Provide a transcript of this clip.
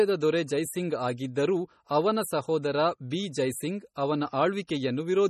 ದೊರೆ ಜೈ ಸಿಂಗ್ ಆಗಿದ್ದರೂ, ಅವನ ಸಹೋದರ ಬಿ ಜೈ ಸಿಂಗ್ ಅವನ ಆಳ್ವಿಕೆಯನ್ನು